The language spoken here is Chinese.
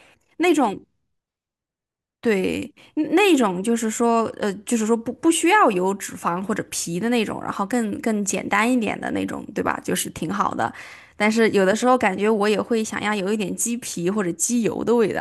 那种对那种就是说，呃，就是说不不需要有脂肪或者皮的那种，然后更更简单一点的那种，对吧？就是挺好的。但是有的时候感觉我也会想要有一点鸡皮或者鸡油的味道，